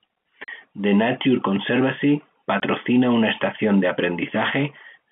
The Nature Conservancy patrocina una estación de aprendizaje